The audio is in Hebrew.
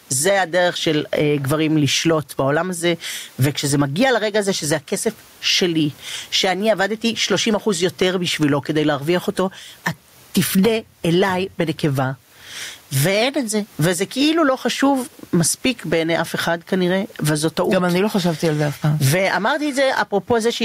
זה הדרך של אה, גברים לשלוט בעולם הזה. וכשזה מגיע לרגע הזה שזה הכסף שלי, שאני עבדתי 30 אחוז יותר בשבילו כדי להרוויח אותו, את תפנה אליי בנקבה. ואין את זה, וזה כאילו לא חשוב מספיק בעיני אף אחד כנראה, וזו טעות. גם אני לא חשבתי על זה אף פעם. ואמרתי את זה, אפרופו זה